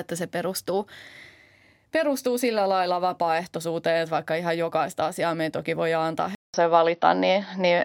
että se perustuu perustuu sillä lailla vapaaehtoisuuteen, että vaikka ihan jokaista asiaa me ei toki voi antaa hevosen valita, niin, niin että